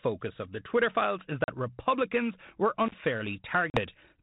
focus of the Twitter files is that Republicans were unfairly targeted.